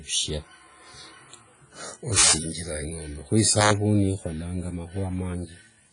nibushia oshichira ingombe. khu isavuni ikholanga makhua manji.